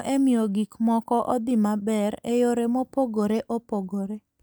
e miyo gik moko odhi maber e yore mopogore opogore.